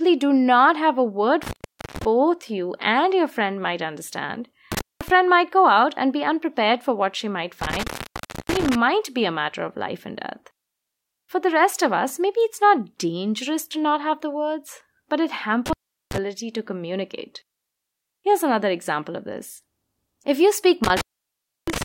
do not have a word both you and your friend might understand, friend might go out and be unprepared for what she might might be a matter of life and death. For the rest of us, maybe it's not dangerous to not have the words, but it hampers ability to communicate. Here's another example of this. If you speak